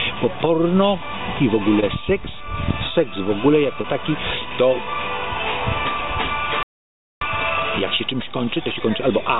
Bo porno i w ogóle seks, seks w ogóle jako taki, to jak się czymś kończy, to się kończy albo A.